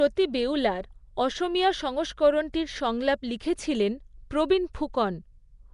সতী বেউলার অসমীয়া সংস্করণটির সংলাপ লিখেছিলেন প্ৰবীন ফুকন।